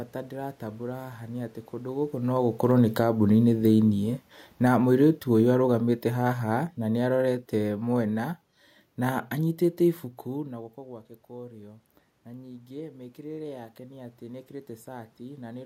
bata ndĩratambũra haha nĩ atĩ, kũndũ gũkũ no gũkuorwo nĩ kambuni-inĩ thĩiniĩ na mũirĩtu ũyũ arũgamĩte haha na nĩarorete mwena, na anyitĩte ibuku na guoko gwake kwa ũrĩo. Na ningĩ mĩkĩrĩĩre yake nĩ atĩ nĩ ekĩrĩte cati na